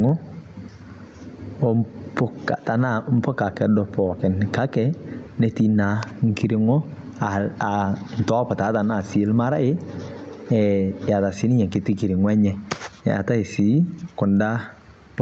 ompuk tanaa mpuka kedo pookin kake, netii naa nkitingo aa ntoopita tana sii ormarei eata sinye enkiti kiringo enye neata sii kuna